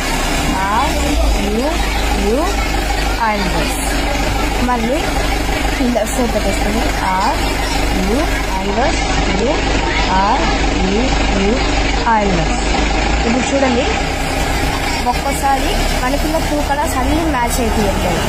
are U U and bus మళ్ళీ కింద same పెట్టేసుకుని R U and bus U R U U and bus ఇప్పుడు చూడండి ఒక్కోసారి మనకున్న టూ కలర్స్ అన్నీ మ్యాచ్ అయిపోయి ఉంటాయి